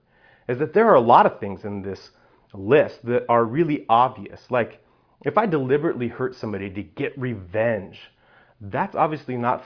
is that there are a lot of things in this list that are really obvious. Like, if I deliberately hurt somebody to get revenge, that's obviously not